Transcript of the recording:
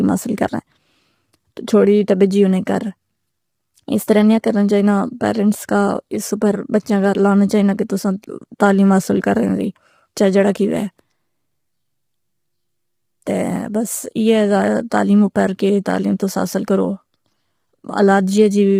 حاصل کرے۔ چھوڑی تہ بیجی انے گھر۔ اس طرح نیاں کرنا چائینا، پیرنٹس کا اس اپر بچیاں کا لانا چائینا کہ تساں تعلیم حاصل کرے دی چاہے جڑا کیوئے۔ تہ بس ایے دا تعلیم اوپر کہ تعلیم تس حاصل کرو۔ حالات جیئے جی